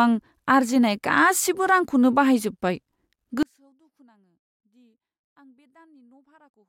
आं आरजिनाय गासिबो रांखौनो बाहायजोब्बाय।